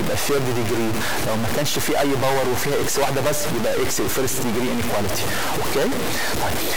يبقى ثيرد ديجري لو ما كانش في اي باور وفيها اكس واحده بس يبقى اكس فيرست ديجري انيكواليتي اوكي طيب